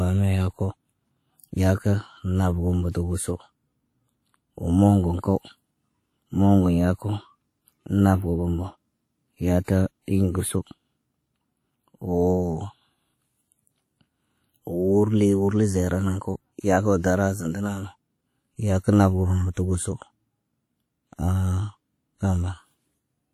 ban niya ko, yaaka naab bon goto guso. Moŋgon kow, moŋgo yaaku naf wogum mbo yaata in guso woo woobli woorli zeran nako, yaako darazan tə naaŋga. Yaakə nab woo bun goto buso, aa wamba.